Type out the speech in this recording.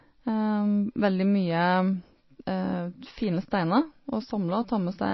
Veldig mye fine steiner å samle og ta med